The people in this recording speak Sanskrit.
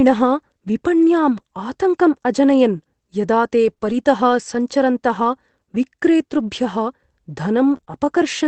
विपण्याम् आतङ्कं अजनयन् यदा ते परितः सञ्चरन्तः विक्रेतृभ्यः धनं अपकर्षन्ति